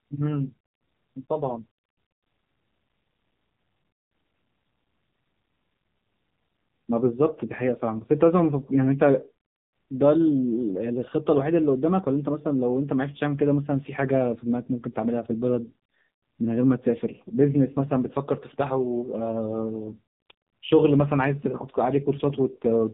امم طبعا ما بالظبط دي حقيقه فاهم بس انت لازم يعني انت ده ال- الخطة الوحيدة اللي قدامك ولا انت مثلا لو انت ما عرفتش تعمل كده مثلا في حاجة في دماغك ممكن تعملها في البلد من غير ما تسافر بيزنس مثلا بتفكر تفتحه آه، شغل مثلا عايز تاخد عليه كورسات وت...